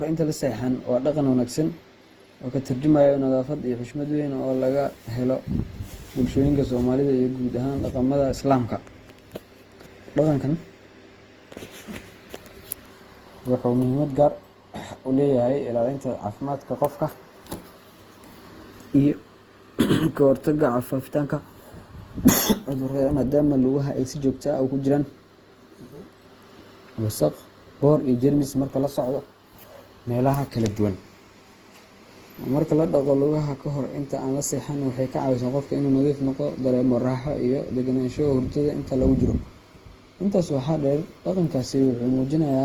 inta sexan waa dhaqan wanaagsan oo ka tarjumaya nadaafad iyo xushmad weyn oo laga helo bulshooyinka Soomaalida iyo guud ahaan dhaqamada Islaamka. Dhaqankan wuxuu muhiimad gaar ah u leeyahay ilaalinta caafimaadka qofka iyo ka hortagga faafitaanka cudurrada, maadaama lugaha ay si joogto ah ugu jiraan wasakh, boodh, iyo jeermis marka la socdo meelaha kala duwan. Marka la dhaqo lugaha ka hor inta aan la seexan, waxay ka caawisaa qofka inuu nadiif noqdo, dareemana raaxo iyo degenaansho hurdada inta lagu jiro. Intaas waxaa dheer, dhaqankaasi wuxuu muujinayaa